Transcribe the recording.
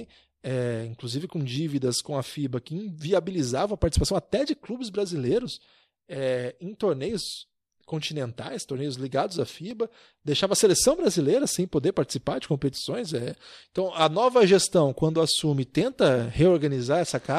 é, inclusive com dívidas com a FIBA que inviabilizava a participação até de clubes brasileiros é, em torneios continentais, torneios ligados à FIBA, deixava a seleção brasileira sem poder participar de competições. É. Então, a nova gestão, quando assume, tenta reorganizar essa